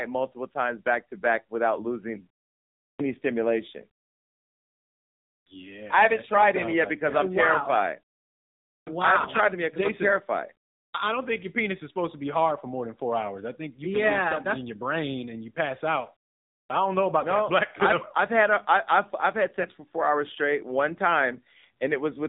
multiple times back to back without losing mm. any stimulation. Yeah. I haven't tried any yet like because that. I'm terrified. I'm, wow. I haven't tried them yet because I'm terrified. I, I, don't think your penis is supposed to be hard for more than four hours. I think you can yeah, lose something in your brain and you pass out. So I don't know about no, that black pill. I've, I've had a, I, I've I've had sex for four hours straight one time, and it was with